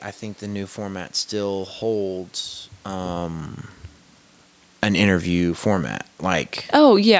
i think the new format still holds um an interview format like oh yeah